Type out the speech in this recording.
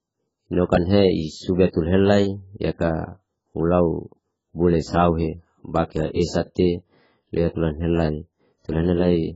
nokan he, isubetul helai yaka ulau bule sauhe bakiha esa te lae tulanhe lai. Tulanhe lai